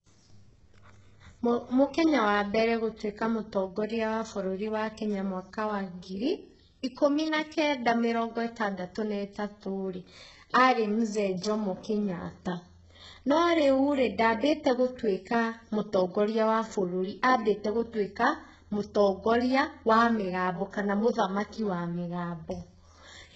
Mũkenya wa mbere gũtuĩka mũtongoria wa bũrũri wa Kenya mwaka wa ngiri ikũmi na kenda mĩrongo ĩtandatũ na ĩtatũ rĩ, arĩ mzee Jomo Kenyatta. No rĩurĩ, ndambĩte gũtuĩka mũtongoria wa bũrũri, ambĩte gũtuĩka mũtongoria wa mĩgambo kana mũthamaki wa mĩgambo,